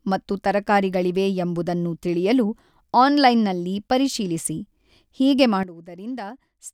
ಮತ್ತು ತರಕಾರಿಗಳಿವೆ ಎಂಬುದನ್ನು ತಿಳಿಯಲು ಆನ್ಲೈನ್ನಲ್ಲಿ ಪರಿಶೀಲಿಸಿ; ಹೀಗೆ ಮಾಡುವುದರಿಂದ,